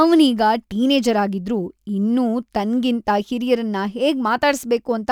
ಅವ್ನೀಗ teenager ಆಗಿದ್ರೂ ಇನ್ನೂ ತನ್ಗಿಂತ ಹಿರಿಯರನ್ನ ಹೇಗ್‌ ಮಾತಾಡ್ಸ್‌ಬೇಕು ಅಂತ